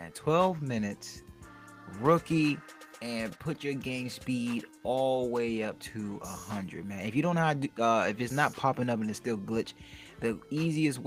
man. 12 minutes, rookie and put your game speed all way up to 100 man if you don't know how to, uh, if it's not popping up and it's still glitch the easiest